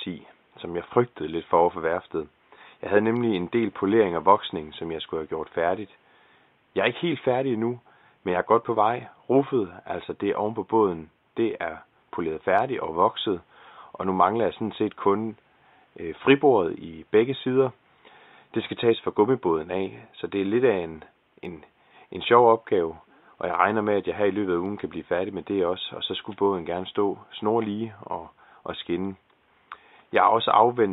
som jeg frygtede lidt for over for værftet. Jeg havde nemlig en del polering og voksning, som jeg skulle have gjort færdigt. Jeg er ikke helt færdig endnu, men jeg er godt på vej. Ruffet, altså det oven på båden, det er poleret færdigt og vokset, og nu mangler jeg sådan set kun øh, fribordet i begge sider. Det skal tages fra gummibåden af, så det er lidt af en, en, en sjov opgave, og jeg regner med, at jeg her i løbet af ugen kan blive færdig med det også, og så skulle båden gerne stå snorlige og, og skinne. Jeg har også afventet